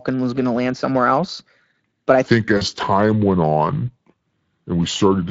was going to land somewhere else, but I think as time went on and we started